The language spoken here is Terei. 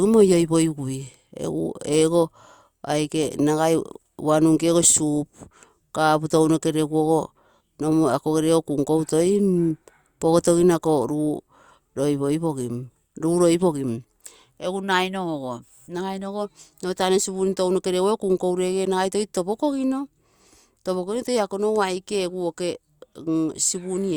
oioipogigui. Egu uanu nkego soup, nomu cup tounoke regu, akogerego kunkou pogotogino, ako ruu roipoipogim, ruu roipogim egu nagai nogo nno tainoro spoon tounoke regu ee kunkou reege nagai toi topo kogino, topokogino toi ako nogu aike spoon